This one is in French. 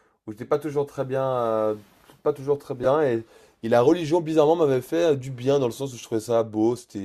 où j'étais pas toujours très bien, euh, pas toujours très bien, et, et la religion bizarrement m'avait fait euh, du bien dans le sens où je trouvais ça beau, c'était